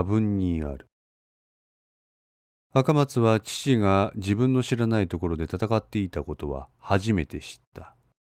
分にある。赤松は父が自分の知らないところで戦っていたことは初めて知った。